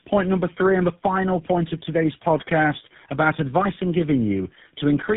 point number three and the final point of today's podcast about advice I'm giving you to increase